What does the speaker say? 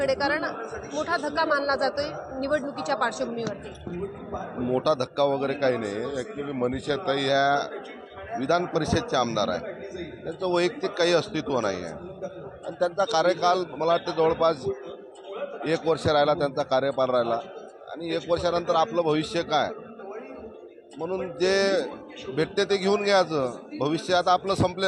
कारण मोठा धक्का मानला जातोय निवडणुकीच्या पार्श्वभूमीवरती मोठा धक्का वगैरे काही नाही ॲक्च्युली ताई ह्या विधान परिषदचे आमदार आहे त्यांचं वैयक्तिक काही अस्तित्व नाही आहे आणि त्यांचा कार्यकाल मला वाटतं जवळपास एक वर्ष राहिला त्यांचा कार्यपाल राहिला आणि एक वर्षानंतर आपलं भविष्य काय म्हणून जे भेटते ते घेऊन घ्यायचं भविष्य आता आपलं संपलेलं